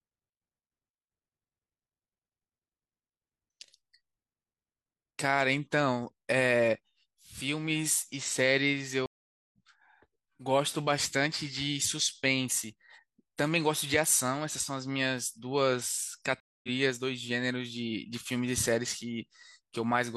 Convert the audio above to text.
Cara, então, é, filmes e séries eu gosto bastante de suspense. Também gosto de ação, essas são as minhas duas categorias, dois gêneros de, de filmes e séries que, que eu mais